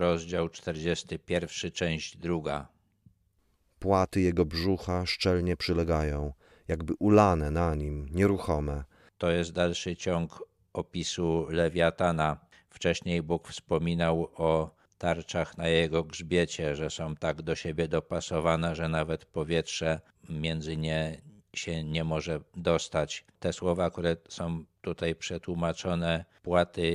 rozdział 41, część druga. Płaty jego brzucha szczelnie przylegają, jakby ulane na nim, nieruchome. To jest dalszy ciąg opisu Lewiatana. Wcześniej Bóg wspominał o tarczach na jego grzbiecie, że są tak do siebie dopasowane, że nawet powietrze między nie się nie może dostać. Te słowa, które są tutaj przetłumaczone, płaty